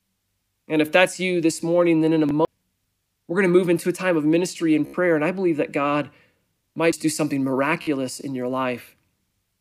And if that's you this morning, then in a moment, we're going to move into a time of ministry and prayer. And I believe that God might just do something miraculous in your life